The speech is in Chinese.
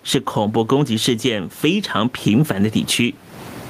是恐怖攻击事件非常频繁的地区。